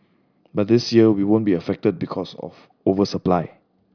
but this year we won't be affected because of over supply